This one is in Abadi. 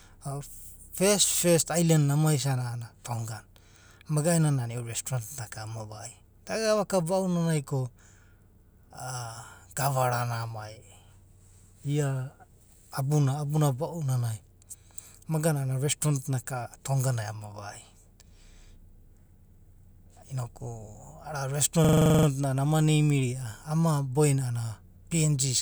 a'ana a'a fest fest ailen na a'ana Tonga na. Amaga a'aenanai e'u restront na ka ama vaia. Da gavaka ba'unai ko gavarana mai ia abuna, abuna ba'unanai. Ama gana a'ana restront na ka Tonga nai ama vaia. Inoku ara restront na a'ana ama neimira, ama boena a'ana "PNG's